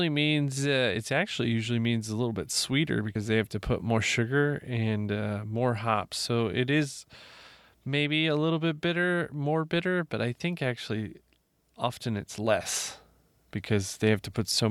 means uh, it actually usually means a little bit sweeter because they have to put more sugar and uh, more hops. So it is maybe a little bit bitter, more bitter, but I think actually often it's less because they have to put so